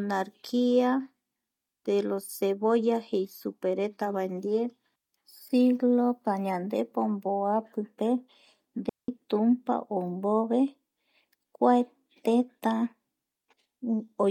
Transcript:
monarquia de los cevoya jei superetavae ndie siglo pañandepo pandepo ndei tumpa ou mbove kua teta